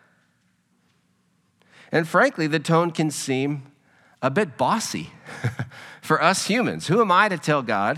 And frankly, the tone can seem a bit bossy for us humans. Who am I to tell God,